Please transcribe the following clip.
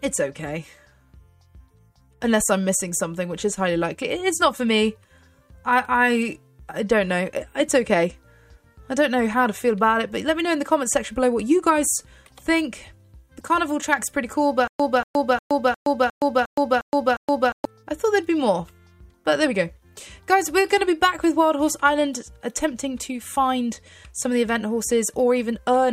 it's okay unless I'm missing something, which is highly likely. It's not for me. I, I, I don't know. It's okay. I don't know how to feel about it, but let me know in the comments section below what you guys think. The carnival track's pretty cool, but I thought there'd be more, but there we go. Guys, we're going to be back with Wild Horse Island attempting to find some of the event horses or even earn